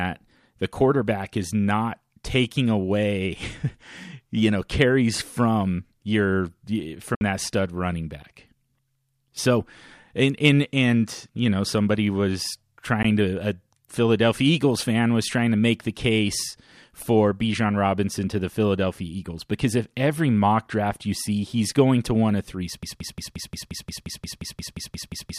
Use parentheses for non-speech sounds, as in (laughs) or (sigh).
that, the quarterback is not taking away, (laughs) you know, carries from your from that stud running back. So, and and and you know, somebody was trying to a Philadelphia Eagles fan was trying to make the case for Bijan Robinson to the Philadelphia Eagles because if every mock draft you see, he's going to one of three spots.